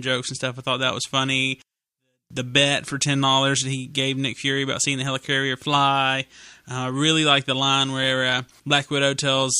jokes and stuff. I thought that was funny. The bet for ten dollars that he gave Nick Fury about seeing the helicarrier fly. Uh, I uh, really like the line where uh, Black Widow tells